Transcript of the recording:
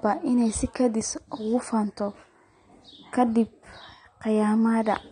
yaabaa inay si kedis ah u fiicnaato ka dib qaangaarnimada.